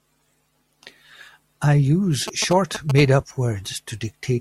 I use short made-up words to dictate